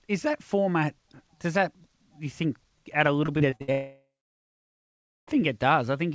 is that format, does that, you think, add a little bit of doubt think it does. I think